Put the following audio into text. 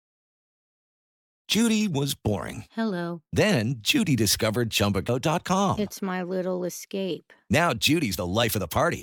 Judy was boring. Hello. Then Judy discovered chumbacasino.com. It's my little escape. Now Judy's the life of the party.